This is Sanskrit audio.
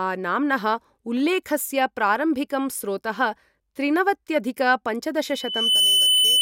नाम्नः उल्लेखस्य प्रारम्भिकं स्रोतः त्रिनवत्यधिक पञ्चदशशतं तमे वर्षे